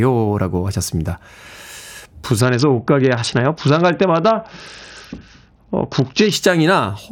라고 하셨습니다. 부산에서 옷가게 하시나요? 부산 갈 때마다 어, 국제시장이나